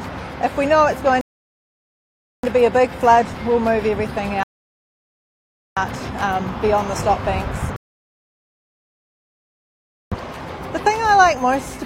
If we know it's going to be a big flood, we'll move everything out um, beyond the stop banks. The thing I like most